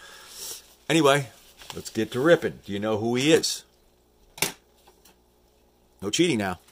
Anyway, let's get to ripping. Do you know who he is? No cheating now.